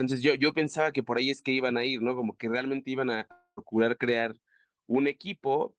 entonces yo, yo pensaba que por ahí es que iban a ir, ¿no? Como que realmente iban a, procurar crear un equipo,